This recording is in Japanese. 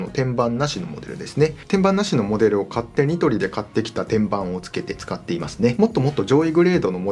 の天板なしのモデルですね天板なしのモデルを買ってニトリで買ってきた天板をつけて使っていますねもっともっと上位グレードのモ